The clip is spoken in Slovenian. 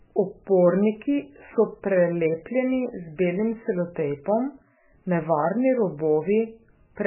Oporniki so prelepljeni z belim selotejpom, nevarni robovi